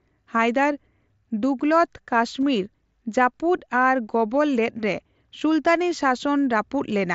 ᱦᱟᱭᱫᱟᱨ ᱫᱩᱜᱷᱞᱚᱛ ᱠᱟᱥᱢᱤᱨ ᱡᱟᱯᱩᱫ ᱟᱨ ᱜᱚᱵᱚᱞ ᱞᱮᱫ ᱨᱮ ᱥᱩᱞᱛᱟᱱᱤ ᱥᱟᱥᱚᱱ ᱨᱟᱯᱩᱫ ᱞᱮᱱᱟ